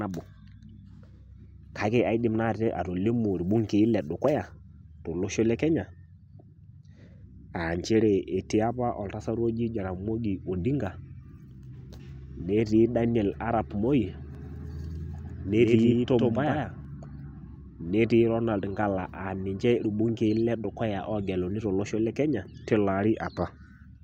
nabo, kake aidim naa atolimu ilbungei le dukuya tolosho le Kenya aa nchere etii opa oltasat oji jaramogi oginga odinga, netii Daniel Arap Moi, netii Tom mboya, netii Ronald Ngala aa ninche ilbungei le dukuya ogira arikisho tolosho le Kenya te ilo apa opa.